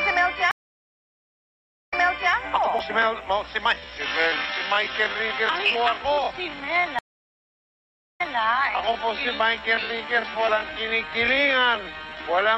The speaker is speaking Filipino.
si Mel Tianco. Ako po si Mel, mo, si, Mike, si, Mel, si Michael Riguez Ay, po ako. Ay, ako si Mel ha? Ah. Ako po si Mike Riguez, walang kinikilingan, walang